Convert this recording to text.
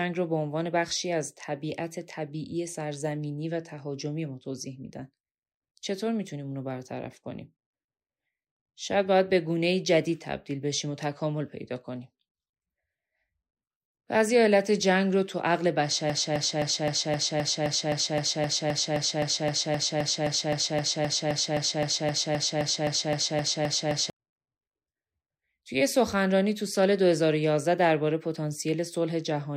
جنگ رو به عنوان بخشی از طبیعت طبیعی سرزمینی و تهاجمی ما توضیح میدن. چطور میتونیم اونو برطرف کنیم؟ شاید باید به گونه جدید تبدیل بشیم و تکامل پیدا کنیم. بعضی علت جنگ رو تو عقل بشری توی سخنرانی تو سال 2011 درباره پتانسیل صلح